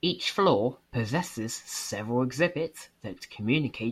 Each floor possesses several exhibits that communicate